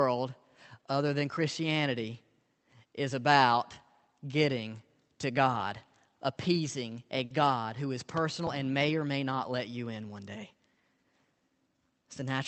world, other than Christianity, is about getting to God, appeasing a God who is personal and may or may not let you in one day. It's the natural